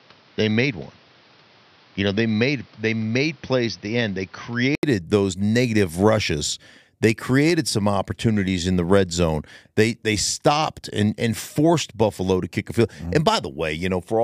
They made one. You know, they made they made plays at the end. They created those negative rushes. They created some opportunities in the red zone. They they stopped and and forced Buffalo to kick a field. Mm-hmm. And by the way, you know, for